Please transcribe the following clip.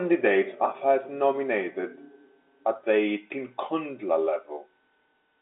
Candidates are first nominated at the "tinkhundla" level.